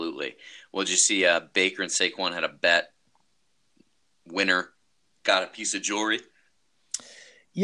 Well, did you see uh, Baker and Saquon had a bet? Winner got a piece of jewelry. Yeah,